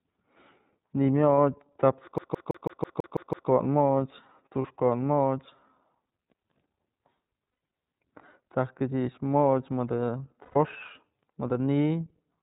Nimyoch, tsaps kon moch, t'suxk konvmoch, t'saj kët'sich moch, mëdë t'sbox mëdë ni'iy.